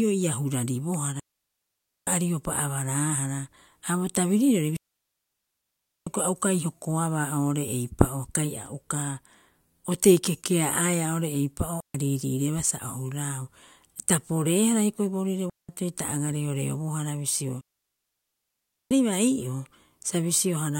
ia huraribohara ariopa abaraahara. Ha bo tabirirori bisio a ukai hokoabaa oo'ore eipa'oo kai a uka otei kekea'aea oo'ore eipa'oo riiriirebaa sa o huraau. Ta poreehara hioko'i boorire boatoi ta aga reoreobohara bisio, hurariba ii'oo, sa bisioharaau